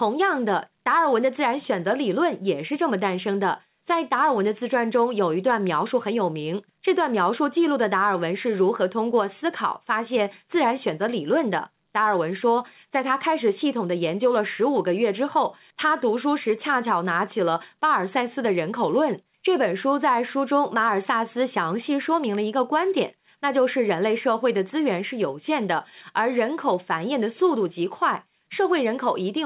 同样的，达尔文的自然选择理论也是这么诞生的。在达尔文的自传中，有一段描述很有名，这段描述记录的达尔文是如何通过思考发现自然选择理论的。达尔文说，在他开始系统的研究了十五个月之后，他读书时恰巧拿起了巴尔塞斯的《人口论》这本书。在书中，马尔萨斯详细说明了一个观点，那就是人类社会的资源是有限的，而人口繁衍的速度极快，社会人口一定